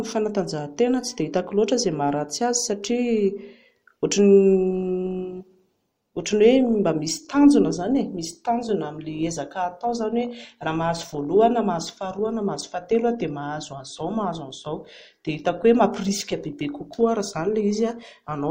amin'ny fanatanjahan-tena tsy dia hitako loatra izay maharatsy azy satria ohatran'ny hoe mba misy tanjona izany e, misy tanjona amin'ilay ezaka hatao izany hoe raha mahazo voaloha aho na mahazo faharoa aho na mahazo fahatelo aho dia mahazo an'izao aho mahazo an'izao, dia hitako hoe mamporisika bebe kokoa ary izany ilay izy hanao